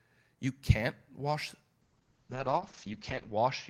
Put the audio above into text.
you can't wash that off. You can't wash